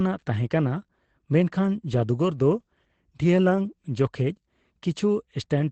ᱛᱟᱦᱮᱸ ᱠᱟᱱᱟ, ᱢᱮᱱᱠᱷᱟᱱ ᱡᱟᱹᱫᱩᱜᱚᱨ ᱫᱚ ᱰᱷᱤᱭᱞᱟᱹᱝ ᱡᱚᱠᱷᱵᱮᱡ ᱠᱤᱪᱷᱩ ᱥᱴᱟᱱᱴ